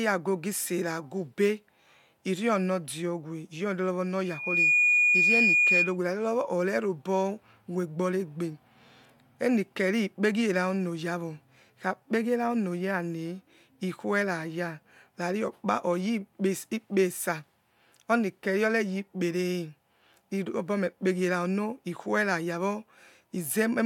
yi agogo ise nagu ube ironodio owe nirororwo yakhore iroienikhe ave rarirorowo orerobo moiboregbe enik eri ikpegie raunoyawo ikhakpegie ra uno yane ikueraya rari okpa oyi kpe ikpe esa onikeri oreyikpe ere irobome kpegie iraumo ikuera yawo ize